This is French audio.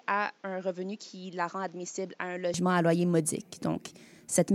a un revenu qui la rend admissible à un logement à loyer modique. Donc, cette